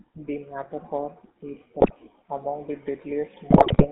The Matterhorn is thus amongst the deadliest mountains